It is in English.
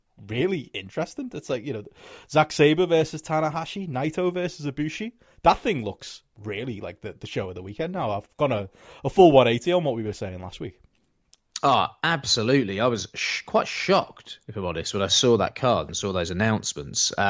really interesting. It's like you know, Zack Sabre versus Tanahashi, Naito versus Ibushi. That thing looks really like the, the show of the weekend. Now I've gone a, a full 180 on what we were saying last week. Oh, absolutely. I was sh- quite shocked, if I'm honest, when I saw that card and saw those announcements.